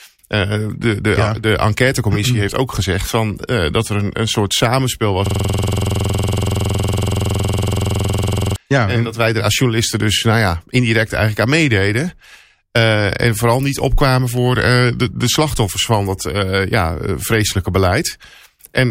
Eh, de, de, de enquêtecommissie mm-hmm. heeft ook gezegd van, eh, dat er een, een soort samenspel was Ja, en dat wij er als journalisten dus nou ja, indirect eigenlijk aan meededen. Eh, en vooral niet opkwamen voor de, de, slachtoffers van dat ja, vreselijke beleid. En,